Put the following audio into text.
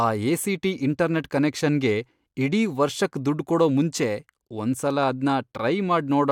ಆ ACT. Internet ಕನೆಕ್ಷನ್ಗೆ ಇಡೀ ವರ್ಷಕ್ ದುಡ್ಡ್ ಕೊಡೋ ಮುಂಚೆ ಒಂದ್ಸಲ ಅದ್ನ ಟ್ರೈ ಮಾಡ್ ನೋಡಣ